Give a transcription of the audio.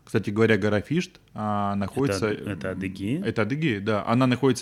Кстати говоря, Гарафишт а, находится... Это, это Адыгея? Это Адыгея, да. Она находится